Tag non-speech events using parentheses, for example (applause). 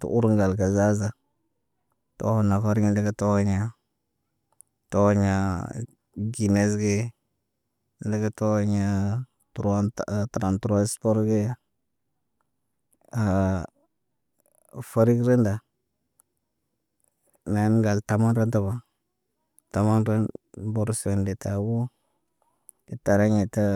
tə uruŋg ŋgal gazaaza. Tu oho nafariɲ na de ga tooɲa tooɲaa ginez ge ndege tooɲaa təron a tɾant tərwa espor gee (hesitation) ferinɟonda. Nen ŋgal tama rədaba. Tama nden borsən de taboo tariɲa təə